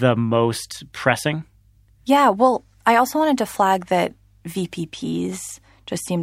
most pressing? Yeah. Well, I also wanted to flag that VPPs just seemed